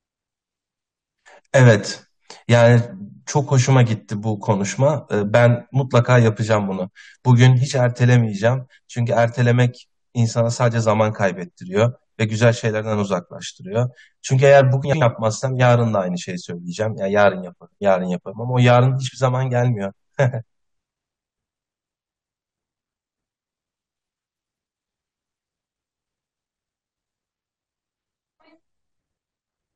Evet. Yani çok hoşuma gitti bu konuşma. Ee, Ben mutlaka yapacağım bunu. Bugün hiç ertelemeyeceğim. Çünkü ertelemek insana sadece zaman kaybettiriyor ve güzel şeylerden uzaklaştırıyor. Çünkü eğer bugün yapmazsam yarın da aynı şeyi söyleyeceğim. Ya yarın yaparım, yarın yaparım ama o yarın hiçbir zaman gelmiyor.